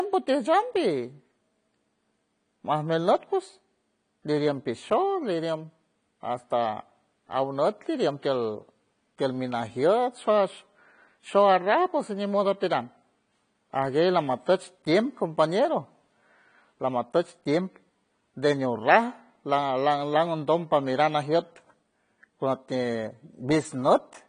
tiempo tishampi majmuel not pidiem pishon pidiem hasta awnot pidiem tiel minajiet showarrar ps ni modo pirang ajgue lamatuch tiempo compañero lamatuch tiempo de ñurra la- langondom par parmirang najiet porque bisnüt